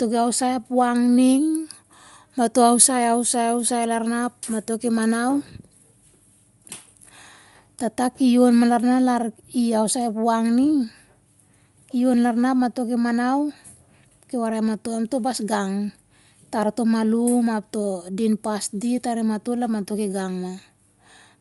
ki ausai ep wang ning mato ausai ausai ausai larna ap mato ki manau, tata ki yon ma larna lar i ausai ep wang ning i yon larna ap mato ki manau ki warai matol amto bas gang tar to malum apto din pas dit arim matol ap mato ki gang ma